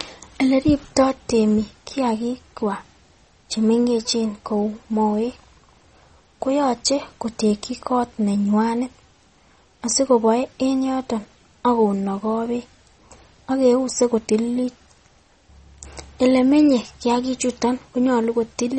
Ole ribto temik kiagik kwak chemengechen kou moek koyoche ketekyik kot neywanet asikoboe en yoton akonoko beek ak keuse kotililit. olemenye kiyagik chuton koyolu kotililit